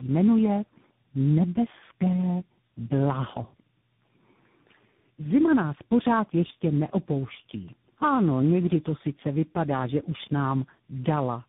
jmenuje Nebeské blaho. Zima nás pořád ještě neopouští. Ano, někdy to sice vypadá, že už nám dala